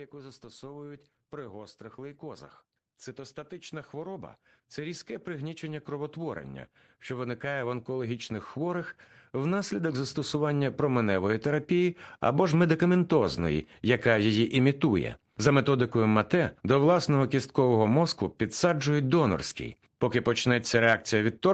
яку застосовують при гострих лейкозах. Цитостатична хвороба це різке пригнічення кровотворення, що виникає в онкологічних хворих внаслідок застосування променевої терапії або ж медикаментозної, яка її імітує. За методикою мате до власного кісткового мозку підсаджують донорський. Поки почнеться реакція